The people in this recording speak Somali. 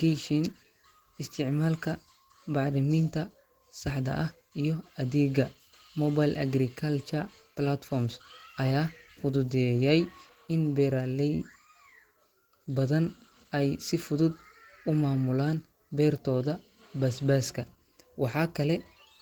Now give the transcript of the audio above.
irrigation, isticmaalka bacriminta saxda ah, iyo adeegga mobile agriculture platforms ayaa fududeeyay in beeraley badan ay si fudud u maamulaan beertooda basbaaska. Waxa kale